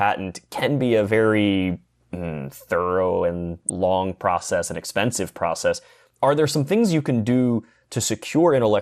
patent can be a very mm, thorough and long process and expensive process. Are there some things you can do to secure intellectual